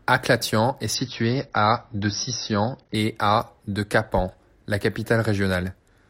Akhlatyan est située à de Sisian et à de Kapan, la capitale régionale.